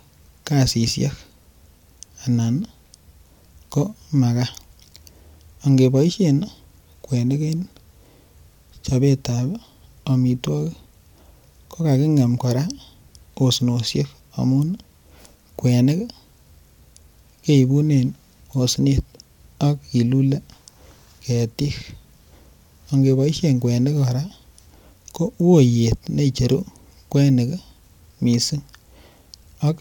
gasisiek anan ko makaa, angeboisien kwenik en chobetab amitwogik ko kaking'em kora osnosiek amun kwenik keibunen osnet akilule ketik, angeboisien kwenik kora ko woo iyet necheru kwenik missing ak